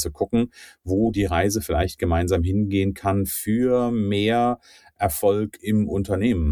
zu gucken, wo die Reise vielleicht gemeinsam hingehen kann für mehr Erfolg im Unternehmen.